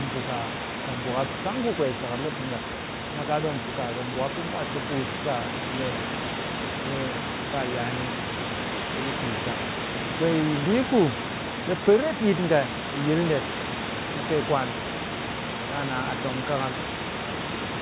ku kaa kɨ ngwakap. Sang ku kwee sakal ɗi pɨ nga, ni a kaa ɗomku kaa kɨ ngwakap ku mwase puus kaa lee, ɓe kaa yaa ni, ɗe ɗi fii sa. Kwee mbii ku ɗi pɨ retyit nga, yi yil nde kɨpee kwaan, ɓe ɗaa naa a tong kakam.